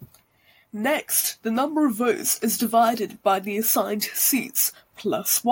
Next, the number of votes is divided by the assigned seats "plus